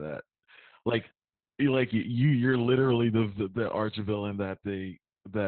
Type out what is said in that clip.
that. Like y- like y- you you're literally the v- the arch villain that they that